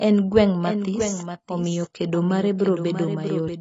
En gweng mathis, omiyo kedo mare brodedo